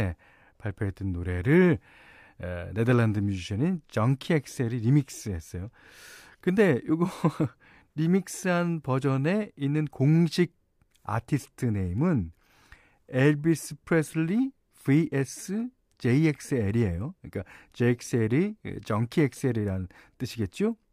발표했던 노래를 에, 네덜란드 뮤지션인 정키 엑셀이 리믹스했어요. 근데 이거 리믹스한 버전에 있는 공식 아티스트 네임은 엘비스 프레슬리 vs JXL이에요. 그러니까 JXL이 정키 XL이라는 뜻이겠죠?